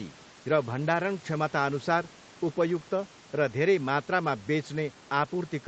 र भण्डारण क्षमताअनुसार उपयुक्त र धेरै मात्रामा बेच्ने आपूर्तिकर्ता